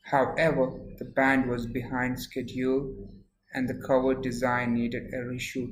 However, the band was behind schedule and the cover design needed a reshoot.